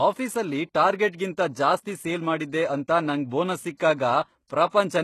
ಆಫೀಸಲ್ಲಿ ಟಾರ್ಗೆಟ್ಗಿಂತ ಜಾಸ್ತಿ ಸೇಲ್ ಮಾಡಿದ್ದೆ ಅಂತ ನಂಗ್ ಬೋನಸ್ ಸಿಕ್ಕಾಗ ಪ್ರಪಂಚಾನೆ